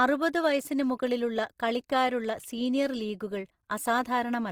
അറുപത് വയസ്സിന് മുകളിലുള്ള കളിക്കാരുള്ള സീനിയർ ലീഗുകൾ അസാധാരണമല്ല.